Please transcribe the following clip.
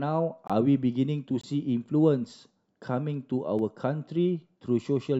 now are we beginning to see influence coming to our country through social